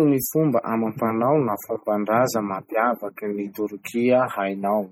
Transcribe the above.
gny fomba amam-panao na fomban-draza mampiavaky an'i Torkia hainao?